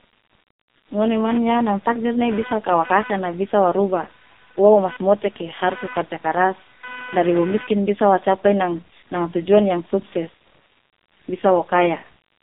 ngone man nyawa nanga takdir ne bisaka wa aka- akana bisa wa ruba uwa womas moteke harus wo karja karas dari wo miskin bisa wa capai nanga tujuan yang sukses bisa wo kaya.